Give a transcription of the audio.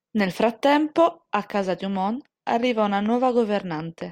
Nel frattempo, a casa Drummond arriva una nuova governante,